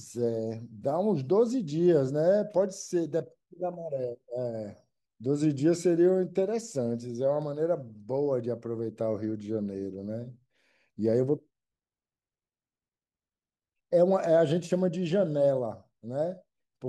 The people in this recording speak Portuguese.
é, dá uns 12 dias, né? Pode ser, depende da maré. É, 12 dias seriam interessantes. É uma maneira boa de aproveitar o Rio de Janeiro, né? E aí eu vou é uma, é- a gente chama de janela, né?